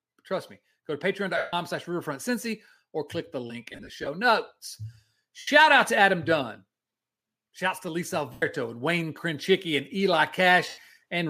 Trust me. Go to patreon.com slash riverfront Cincy or click the link in the show notes. Shout out to Adam Dunn. Shouts to Lisa Alberto and Wayne Krenchicki and Eli Cash and